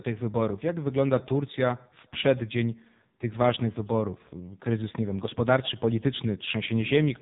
tych wyborów? Jak wygląda Turcja w przeddzień tych ważnych wyborów? Kryzys, nie wiem, gospodarczy, polityczny, trzęsienie ziemi,